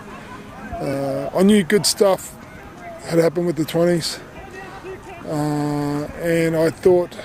uh, I knew good stuff had happened with the 20s, uh, and I thought,